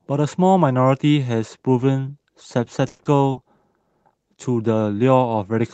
but a small minority have proven susceptible to the lure of radical